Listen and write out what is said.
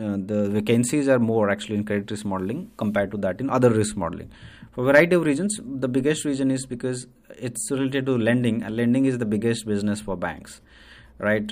uh, the vacancies are more actually in credit risk modeling compared to that in other risk modeling for a variety of reasons the biggest reason is because it's related to lending and lending is the biggest business for banks right